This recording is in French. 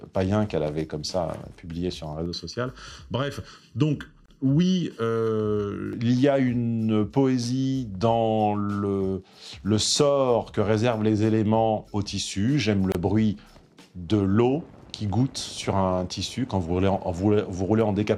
païen qu'elle avait comme ça publié sur un réseau social. Bref, donc oui, euh, il y a une poésie dans le, sort que réservent les éléments au tissu. J'aime le bruit de l'eau qui goutte sur un tissu quand vous roulez en, vous roulez en